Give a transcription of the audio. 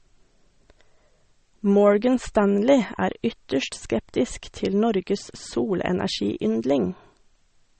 Morgan Stanley er ytterst skeptisk til Norges solenergiyndling.